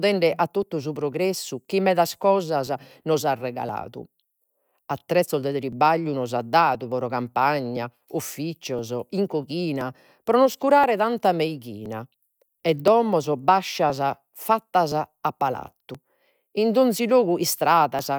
a su progressu chi medas cosas nos at regaladu. Attrezzos de tribagliu nos at dadu pro campagna, offiscios, in coghina, pro nos curare tanta meighina, e domos bascias fattas a palattu. In donzi logu istradas